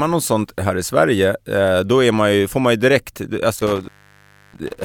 man något sånt här i Sverige, eh, då är man ju, får man ju direkt alltså,